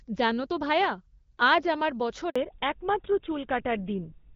জানো তো ভায়া, আজ আমার বছরের একমাত্র চুল কাটার দিন।